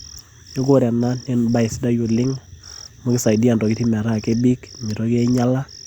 Neeku ore ena, na ebae sidai oleng amu kisaidia ntokiting' metaa kebik, mitoki ainyala,